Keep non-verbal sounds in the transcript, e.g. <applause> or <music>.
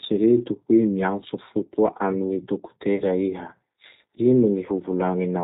Eritsereto hoe miantso fotoa amy gny dokotera iha. <noise> Ino gny hovolagninao?